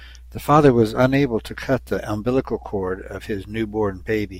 The father was unable to cut the umbilical cord of his newborn baby.